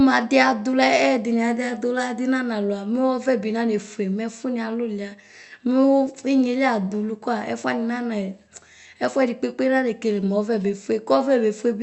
kʋmadi adʋlɛ ɛdini adʋ adʋla adi nanalʋa ɔvɛ bi naneƒʋe mɛ ɛƒʋ ni alʋlua mʋ ʃnyeli adʋlʋ kwa ɛƒʋ wani nane ɛƒʋɛdi kpekpe nanekele mʋ ɔvɛ beƒʋe kɔvɛ beƒʋebi